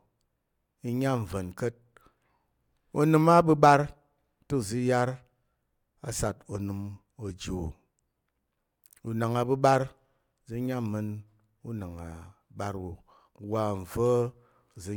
i yang nvan ka̱t onəm aɓəɓar te uzi i yar a sat onəm oji wò. Unang aɓəɓar uzi i yar unang aɓar wò wa nva uzi